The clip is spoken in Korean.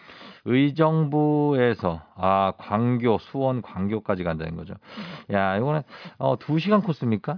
의정부에서 아 광교 수원 광교까지 간다는 거죠. 야 이거는 어두시간 코스입니까?